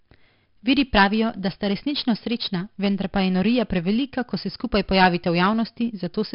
Viri pravijo, da sta resnično srečna, vendar pa je norija prevelika, ko se skupaj pojavita v javnosti, zato